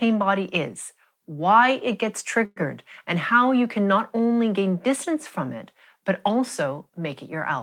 pain body is, why it gets triggered, and how you can not only gain distance from it, but also make it your